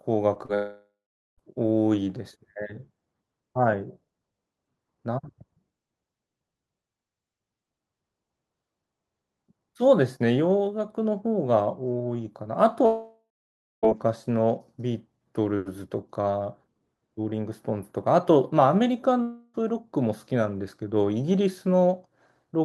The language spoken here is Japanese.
邦楽が多いですね。はい。そうですね。洋楽の方が多いかな。あと昔のビートルズとか、ローリングストーンズとか、あと、まあアメリカそういうロックも好きなんですけど、イギリスのロ